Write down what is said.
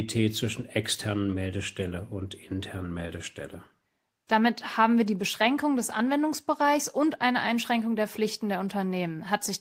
zwischen externen Meldestelle und internen Meldestelle. Damit haben wir die Beschränkung des Anwendungsbereichs und eine Einschränkung der Pflichten der Unternehmen. Hat sich